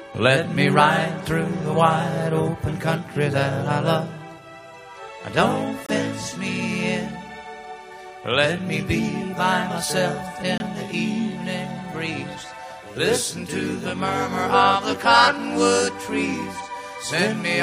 Let me ride through the wide open country that I love. Don't fence me in. Let me be by myself in the evening breeze. Listen to the murmur of the cottonwood trees. Send me